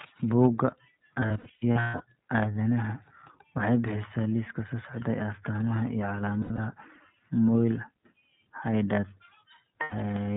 Bugga Aragtiyaha Aadanaha waxay bixisaa liiska soo socda ee astaamaha iyo calaamadaha mole